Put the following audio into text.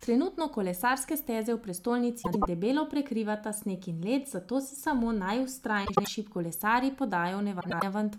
Trenutno kolesarske steze v prestolnici na debelo prekrivata sneg in led, zato se samo najvztrajnejši kolesarji podajajo v nevarne